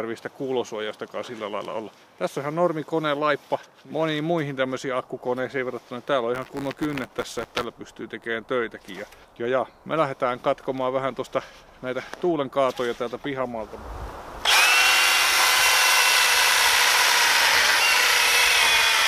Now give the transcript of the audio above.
tarvitse kuulosuojastakaan sillä lailla olla. Tässä on ihan normikone, laippa, moniin muihin tämmöisiin akkukoneisiin verrattuna. Täällä on ihan kunnon kynnet tässä, että tällä pystyy tekemään töitäkin. Ja, ja, ja me lähdetään katkomaan vähän tuosta näitä tuulenkaatoja täältä pihamalta.